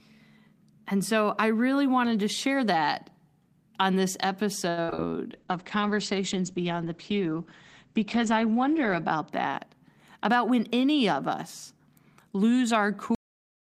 And so I really wanted to share that on this episode of Conversations Beyond the Pew because I wonder about that, about when any of us lose our cool,